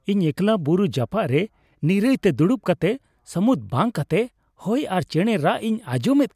ᱤᱧ ᱮᱠᱞᱟ ᱵᱩᱨᱩ ᱡᱟᱯᱟᱜ ᱨᱮ ᱱᱤᱨᱟᱹᱭᱛᱮ ᱫᱩᱲᱩᱵ ᱠᱟᱛᱮ ᱥᱟᱹᱢᱩᱫ ᱵᱟᱝ ᱠᱟᱛᱮ ᱦᱚᱭ ᱟᱨ ᱪᱮᱬᱮ ᱨᱟᱜ ᱤᱧ ᱟᱸᱡᱚᱢ ᱮᱫ